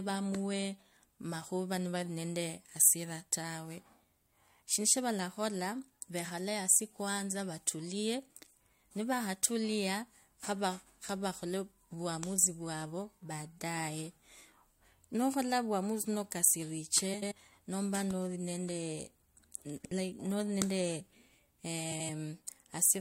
𝗒𝗂𝗒𝖾 𝗌𝗁𝖾𝗇𝖾𝗇𝗒𝖺 𝗄𝗁𝗎𝗏𝖺𝗏𝗈𝗋𝗂𝗋𝖺 𝗏𝖺𝗌𝖺𝗄𝗁𝗎𝗅𝗎 𝗇𝗈𝗆𝖻𝖺 𝗏𝖺𝗌𝗁𝖾𝗋𝖾 𝗏𝖺𝗅𝗂 𝗆𝗎 𝗇𝗂𝗇𝗂 𝗆𝗎𝗌𝗂𝗍𝗎𝖺𝗍𝗂𝗈𝗇 𝗄𝖺𝗆𝖺 𝗒𝖾𝗇𝖾𝗒𝗈 𝗄𝖾𝗇𝗒𝖺𝗄𝗁𝖺𝗇𝖾 𝗏𝖺𝗆𝗎𝗐𝖾 𝗆𝗎𝗄𝗁𝗎𝗋𝖺 𝗇𝗂𝗏𝖺𝗋𝗂 𝗇𝖾𝗇𝖽𝖾 𝗁𝖺𝗌𝗂𝗋𝖺 𝗍𝖺𝗐𝖾 𝗌𝗁𝗂𝗇𝖽𝗎 𝗌𝗁𝖺𝗏𝖺𝗅𝖺𝗄𝗁𝗈𝗅𝖺 𝗏𝖾𝗄𝗁𝖺𝗅𝖾 𝗏𝗐𝖺𝗆𝗎𝗓𝗂 𝗋𝗐𝖺𝗏𝗈 𝖻𝖺𝖺𝖽𝖺𝖾 𝗇𝗈𝗄𝗁𝗈𝗅𝖺 𝗏𝗐𝖺𝗆𝗎𝗌𝗂 𝗇𝗈𝗄𝖺𝗌𝗂𝗋𝗂𝖼𝗁𝖾 𝗇𝗈𝗆𝖻𝖺 𝗇𝗎𝗋𝗂𝗇𝖾𝗇𝖽𝖾𝖾 𝗅𝗂𝗄𝖾 𝗇𝗈𝗋𝗂𝗇𝖾𝗇𝖽𝖾𝖾 𝗁𝖺𝗌𝗂𝗋𝗂 𝗂𝗇𝗀𝖺𝗅𝗂 𝗎𝗇𝗒𝖺𝗅𝖺 𝗄𝗁𝗎𝗄𝗁𝗎𝗅𝖺